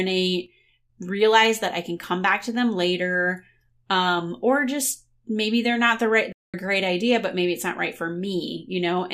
marinate, realize that I can come back to them later, um, or just maybe they're not the right, a great idea, but maybe it's not right for me, you know?